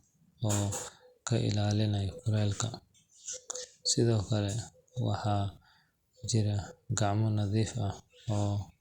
oo ka ilaalinaya kulaylka. Sidoo kale, waxaa jira gacmo qafiif ah oo